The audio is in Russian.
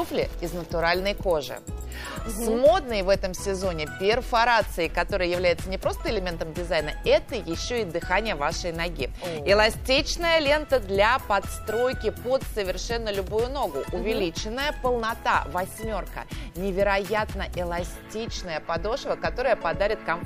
туфли из натуральной кожи. С модной в этом сезоне перфорацией, которая является не просто элементом дизайна, это еще и дыхание вашей ноги. Эластичная лента для подстройки под совершенно любую ногу. Увеличенная полнота, восьмерка. Невероятно эластичная подошва, которая подарит комфорт